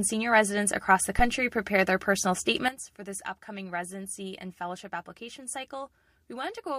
senior residents across the country prepare their personal statements for this upcoming residency and fellowship application cycle, we wanted to go